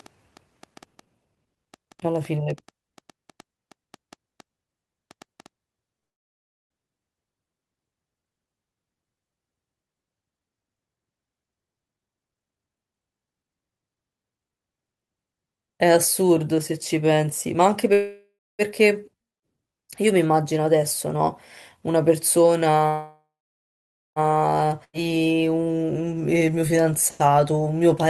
alla fine è assurdo se ci pensi, ma anche perché io mi immagino adesso, no? Una persona, magari un- un- il mio fidanzato, un mio